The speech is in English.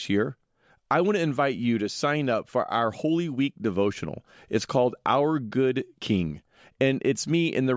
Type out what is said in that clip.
year? I want to invite you to sign up for our Holy Week devotional. It's called Our Good King. And it's me and the